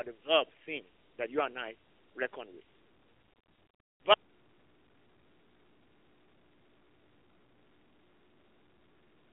the verb sin that you and I reckon with. Verb